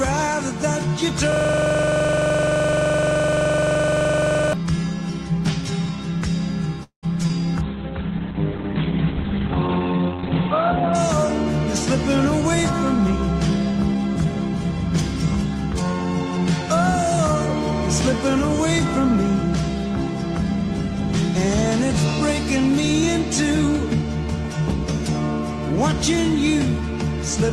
rather that you told slipping away from me And it's breaking me in two Watching you slipping